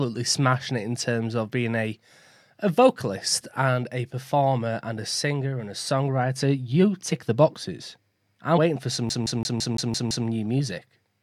smashing it in terms of being a a vocalist and a performer and a singer and a songwriter, you tick the boxes. I'm waiting for some new music.